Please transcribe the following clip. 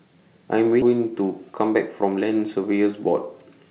I'm waiting Darwyn to Come Back from Land Surveyors Board